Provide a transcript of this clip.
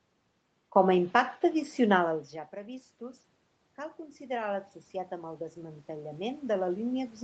Com a impacte addicional als ja previstos, cal considerar l'associat amb el desmantellament de la línia existent.